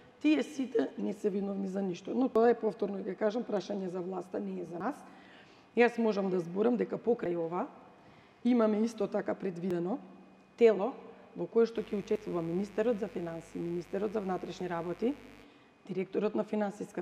тие сите не се виновни за ништо. Но тоа е повторно ќе кажам прашање за власта не е за нас. Јас можам да зборам дека покрај ова имаме исто така предвидено тело во кое што ќе учествува министерот за финансии, министерот за внатрешни работи, Директорот на финансиска